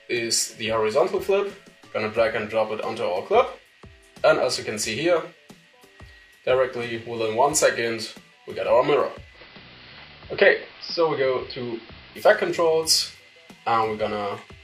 is the horizontal flip. Gonna drag and drop it onto our clip. And as you can see here, directly within one second, we got our mirror. Okay, so we go to effect controls and we're gonna